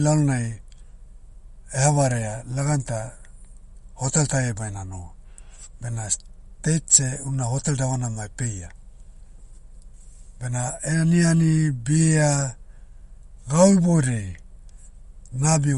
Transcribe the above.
lalonai, eha varaia, lagan tah, hotel taia baina noho. Bena state seh una hotel davana ma peia. Bena eaniani, bia, gau iboudai, na abiva